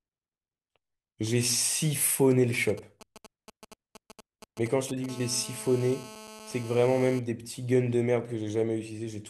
J'ai siphonné le shop. Mais quand je te dis que je l'ai siphonné, c'est que vraiment même des petits guns de merde que j'ai jamais utilisés, j'ai tout